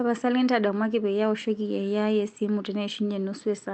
tapasali ntadamuaki peyie aoshoki yieyio aai esimu teneishunye nusu e saa